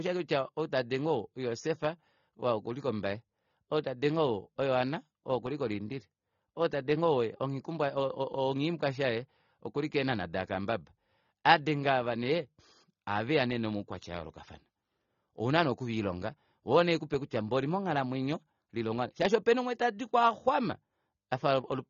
ushi ashike kutya ou tadenge ou ojoseph okuli ko bay outadenge ou ojohanna okuli ko luderitz ou tadenge ou onghiimbwasha okuli keenhana dahakambaba ovadenge aava nee ohaveya nee nomaukwatya ayoolokafana ouna nee okuviilonga voo ovo nee haikupe kutya mboli monghalamwenyo lilonga ovanhu shaashi opena umwe tadiko axwama afa